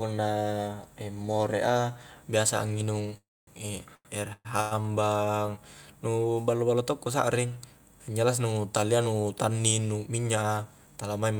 punna mmore a biasa a nginung ere hambang, nu ballo-ballo to' kusakring yang jelas nu talia nu tanning, nu minnya a, tala maing